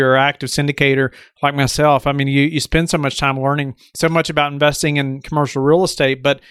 you're an active syndicator like myself, I mean, you, you spend so much time learning so much about investing in commercial real estate, but